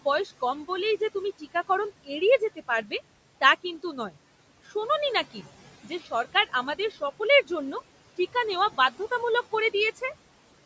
বয়স কম বলেই যে তুমি টিকাকরণ এড়িয়ে যেতে পারবে তা কিন্তু নয়। শোনোনি নাকি যে সরকার আমাদের সকলের জন্য টীকা নেওয়া বাধ্যতামূলক করে দিয়েছে?